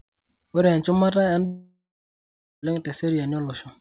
Ore enchumata endaa oleng teseriani olosho.